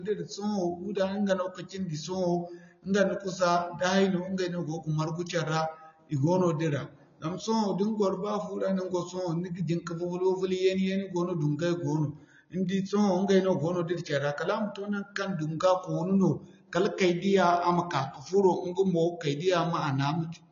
dira sohõ wuda ŋga nda kusa da wuda, ɲgay no go ga margu car'ra, i goono dira. Zama sohõ da ni gwaro ba fuu ra no ni gwaro sohõ ni jin fufule yeeni-yeeni goono dunŋgay goono. Ni di sohõ ɲgay no goono dira car'ra, kala a ma koy toh naŋkaŋ duŋga koonu no kala kaydiya a ma ka'ka furo ɲga mo kaydiya ma'ana ma tun.